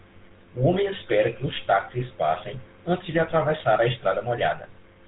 O homem espera que os táxis passem antes de atravessar a estrada molhada